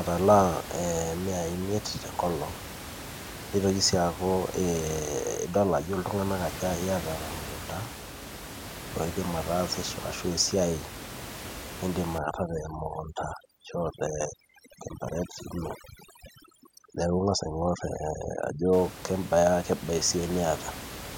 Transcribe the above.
atalaa eemiyai isiet tenkolong teitoki sii aaku ee idol Ajo iltungana aja iyata temukunda loidim atasisho ashu esiae nidim aishoo temukunda aishoo tembaret ino neeku ingas aingor Ajo kebaa esiae niyata